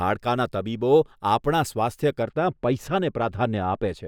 હાડકાના તબીબો આપણા સ્વાસ્થ્ય કરતાં પૈસાને પ્રાધાન્ય આપે છે.